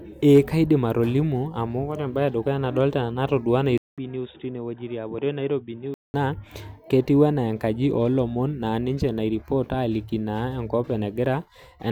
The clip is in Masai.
Amu etoki nadolita naigero Nairobi news naa ore ina naa enkaji oolomon nasotunyeki ilomon ashu